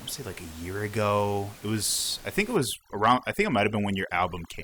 want to say like a year ago. It was I think it was around I think it might have been when your album came